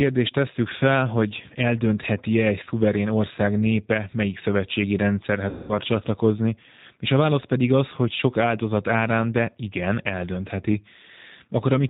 kérdést tesszük fel, hogy eldöntheti-e egy szuverén ország népe, melyik szövetségi rendszerhez akar csatlakozni, és a válasz pedig az, hogy sok áldozat árán, de igen, eldöntheti. Akkor ami